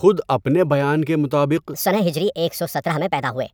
خود اپنے بیان کے مطابق سنہ ہجری ایک سو سترہ میں پیدا ہوئے۔